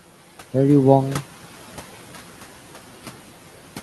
Terry Wong John Clang and Ko Teck Kin